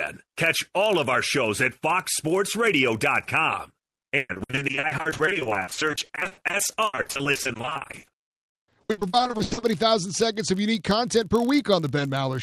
Catch all of our shows at foxsportsradio.com. And within the iHeartRadio app, search FSR to listen live. We provide over 70,000 seconds of unique content per week on The Ben Maller